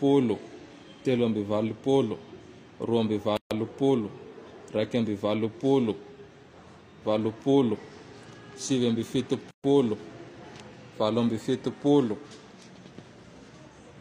telo ambe valopolo, roa ambe valopolo, raiky ambe valopolo, valopolo. Sivy am fitopolo, Valo ambe fitopolo.